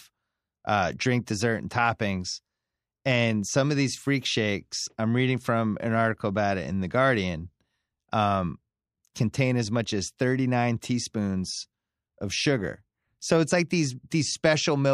uh, drink, dessert, and toppings. And some of these freak shakes, I'm reading from an article about it in The Guardian, um, contain as much as 39 teaspoons of sugar. So it's like these these special